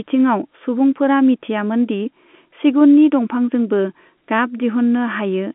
बिथिङाव सुबुंफोरा मिथियामोन दि सिगुननि दंफांजोंबो गाब दिहुननो हायो